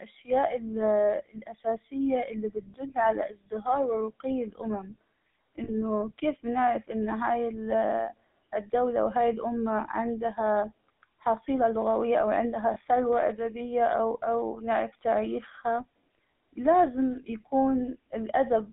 الأشياء الأساسية اللى تدل على إزدهار ورقى الامم، إنه كيف بنعرف أنه هاى الدولة وهاى الأمة عندها حصيلة لغوية أو عندها ثروة أدبية أو أو نعرف تاريخها ، لازم يكون الأدب